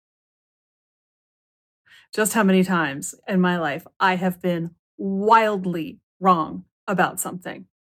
that I cannot tell you just how many times in my life I have been wildly wrong about something.